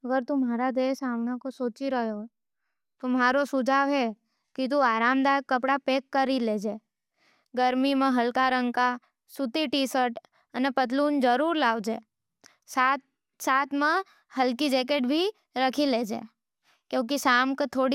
अगर तू म्हारे देस आवणे की सोच रयो है, तो म्हने सुझाव है कि तू आरामदायक कपड़ा पैक कर ले। गर्मी में हलके रंग, सूती टी-शर्ट, अने पतलून जरूर ले, साथ में हल्की जैकेट भी राख ले, क्योंकि शाम थोरी